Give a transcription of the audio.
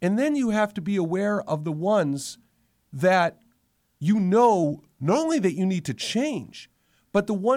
And then you have to be aware of the ones that you know not only that you need to change, but the ones